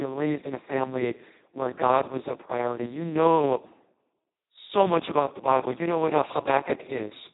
You were raised in a family where God was a priority. You know so much about the Bible. You know what a Habakkuk is.